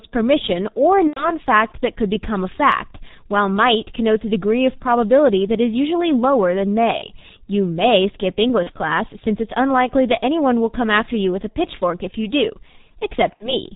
permission or a non fact that could become a fact, while might connotes a degree of probability that is usually lower than may. You may skip English class, since it's unlikely that anyone will come after you with a pitchfork if you do. Except me.